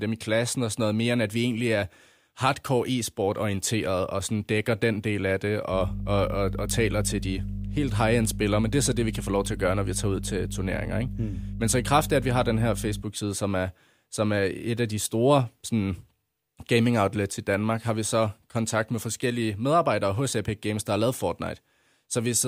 dem i klassen og sådan noget, mere end at vi egentlig er hardcore e-sport orienteret, og sådan dækker den del af det, og, og, og, og taler til de helt high-end spillere, men det er så det, vi kan få lov til at gøre, når vi tager ud til turneringer. Ikke? Mm. Men så i kraft af, at vi har den her Facebook-side, som er, som er et af de store sådan, gaming outlets i Danmark, har vi så kontakt med forskellige medarbejdere hos Epic Games, der har lavet Fortnite. Så vi sidder,